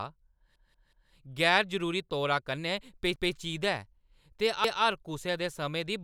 गैर जरूरी तौर कन्नै पेचीदा ऐ ते हर कुसै दे समें दी